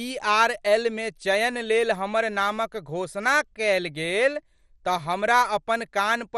पी.आर.एल.मे चयन लेल हमर नामक घोषणा कएल गेल तऽ हमरा अपन कान